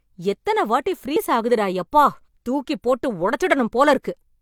எத்தனை வாட்டி ஃப்ரீஸ் ஆகுது டா யப்பா! தூக்கிப் போட்டு உடைச்சுடணும் போல இருக்கு.